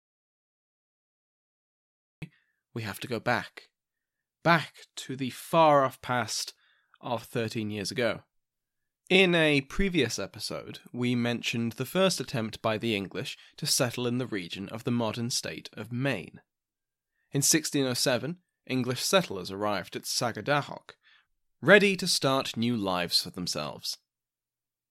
we have to go back. Back to the far off past of 13 years ago. In a previous episode, we mentioned the first attempt by the English to settle in the region of the modern state of Maine. In 1607, English settlers arrived at Sagadahoc, ready to start new lives for themselves.